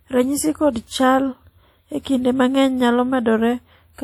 ranyisi kod chal e kinde mang'eny nyalo medore ka